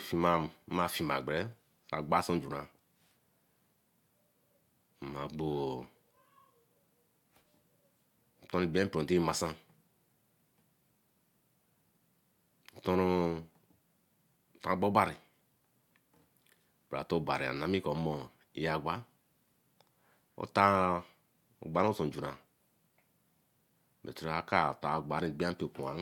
nɛbɛ ra agba oso njura mma gbo ntɔn ri ngbia mpio kuru nti mmasa. Ntɔn ru agbã ɔban. bara ntɔn rɔ ɔbarei anami kɔ mmo i-a agba. Otạ agba nnɔɔ oso njura bɛ otoro akaa agba ni gbia mpio kuárũ.